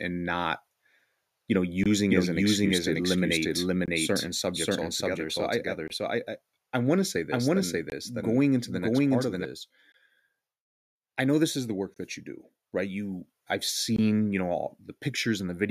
and not, you know, using as an excuse to eliminate certain subjects altogether. So I, I I want to say this, then going into the next part of this, I know this is the work that you do, right? You I've seen, you know, all the pictures and the